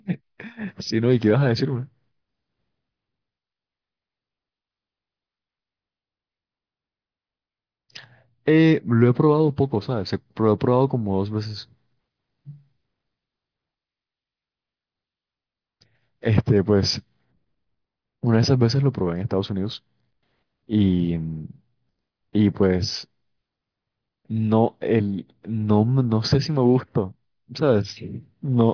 Sí, no, ¿y qué vas a decirme? Eh, lo he probado poco, ¿sabes? Se- Lo he probado como dos veces. Este, pues, una de esas veces lo probé en Estados Unidos y, y pues, no, el, no, m- no sé si me gustó, ¿sabes? Sí. No,